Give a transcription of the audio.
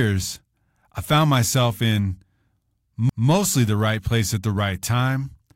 years, I found myself in mostly the right place at the right time